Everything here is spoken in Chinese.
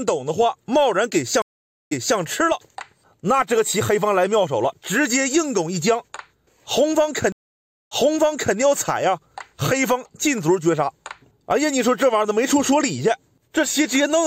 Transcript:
懂的话，贸然给象吃了，那这个棋黑方来妙手了，直接硬拱一将，红方肯定要踩呀。黑方进卒绝杀。哎呀，你说这玩意儿都没处说理去，这棋直接弄